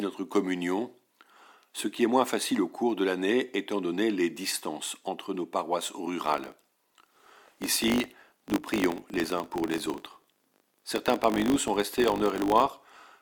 notre communion, ce qui est moins facile au cours de l'année étant donné les distances entre nos paroisses rurales. Ici, nous prions les uns pour les autres. Certains parmi nous sont restés en heure et loire